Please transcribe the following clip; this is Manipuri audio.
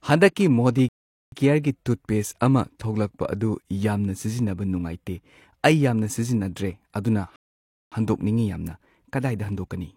ꯍꯟꯗꯛꯀꯤ ꯃꯣꯗꯤ ꯀ꯭ꯌꯔꯒꯤ ꯇꯨꯠꯄꯦꯁ ꯑꯃ ꯊꯣꯛꯂꯛꯄ ꯑꯗꯨ ꯌꯥꯝꯅ ꯁꯤꯖꯤꯟꯅꯕ ꯅꯨꯉꯥꯏꯇꯦ ꯑꯩ ꯌꯥꯝꯅ ꯁꯤꯖꯤꯟꯅꯗ꯭ꯔꯦ ꯑꯗꯨꯅ ꯍꯟꯗꯣꯛꯅꯤꯡꯉꯤ ꯌꯥꯝꯅ ꯀꯗꯥꯏꯗ ꯍꯟꯗꯣꯛꯀꯅꯤ꯫